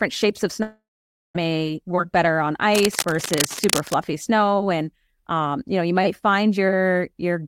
shapes of may work better on ice versus super fluffy snow. And, um, you know, you might find your, your